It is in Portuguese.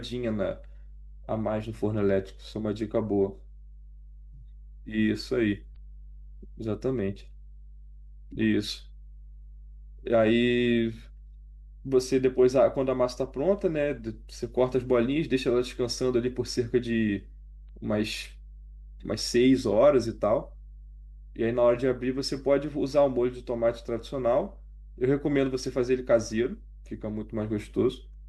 douradinha na, a mais no forno elétrico. Isso é uma dica boa. Isso aí, exatamente. Isso. E aí você depois, ah, quando a massa está pronta, né, de- você corta as bolinhas, deixa ela descansando ali por cerca de umas umas seis horas e tal. E aí, na hora de abrir, você pode usar o molho de tomate tradicional. Eu recomendo você fazer ele caseiro, fica muito mais gostoso.